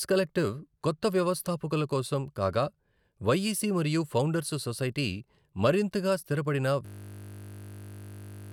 Collective కొత్త వ్యవస్థాపకుల కోసం కాగా వైఈసి మరియు ఫౌండర్స్ సొసైటీ మరింతగా స్థిరపడిన ఉన్నాయి.